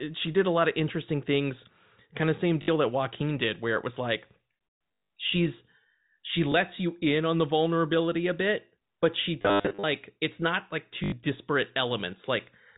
she did a lot of interesting things kind of same deal that joaquin did where it was like she's she lets you in on the vulnerability a bit but she doesn't like it's not like two disparate elements like